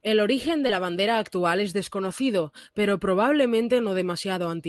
El origen de la bandera actual es desconocido, pero probablemente no demasiado